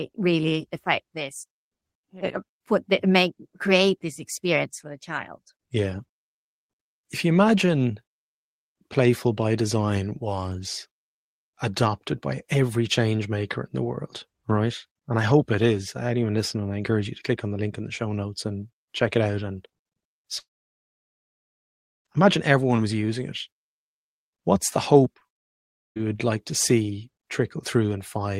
really affect this? Eh, put the, make, create this experience for the child. Yeah. If you imagine playful by design was adopted by every change maker in the world, right? And I hope it is. Anyone listening, I encourage you to click on the link in the show notes and check it out and support imagine everyone was using it. What's the hope would like to see trickle through in five,